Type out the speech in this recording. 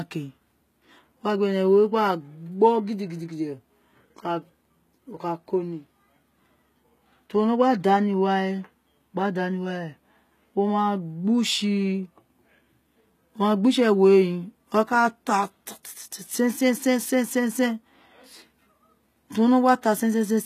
kéé wo gba gbe ewo wé ni una o gba gbo wo ka ko ni ti wo nọ gba dáà ni wa wé gba dáà ni wa wé wo ma gbusi wo ma gbusi ẹwó we in di uwo ka da ti wo no gba ta wo